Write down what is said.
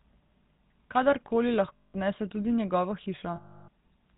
Kadar koli lahko odnese tudi njegovo hišo.